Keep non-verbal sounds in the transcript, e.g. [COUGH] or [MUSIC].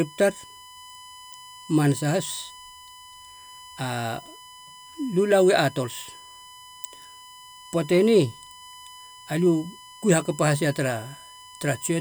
tar manasa has [HESITATION] lu lau i atols, poate ni aliu kui hakapa has ia tara tara tsiots